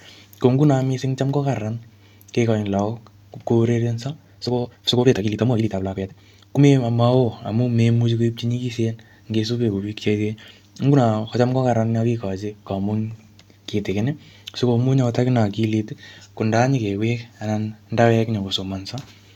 ko ngunon kocham kokararan kikochi lagok kurerenso sikopet okilit amun okilit ab lakwet komoo amun memuchi koip chenyikisen ngisupen kou biik cheechen ngunon Cham kokaran yokikochi komuny kitikini sikomuny akine okilit Kondo nyokewek ndawek konyo kosomnso